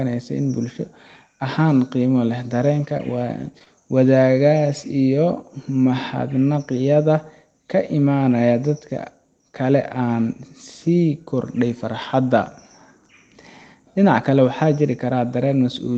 dhigaysa mid bulsho ahaan qiimo leh. Dareenka wadaaggaas iyo mahadnaqyada ka imaanaya dadka kale ayaa sii kordhiya farxadda. Dhinaca kale, waxaa jiri kara dareen